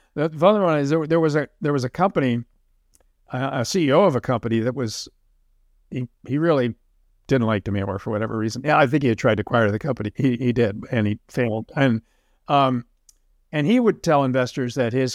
the funny one is there, there was a there was a company, a, a CEO of a company that was he, he really didn't like Demandware for whatever reason. Yeah, I think he had tried to acquire the company. He, he did, and he failed. And um, and he would tell investors that his